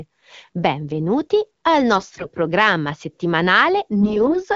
Benvenuti al nostro programma settimanale News